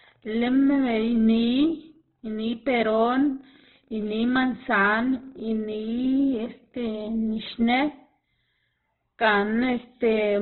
lime iniy, iniy peron, iniy manzan, iniy este nixnë gana este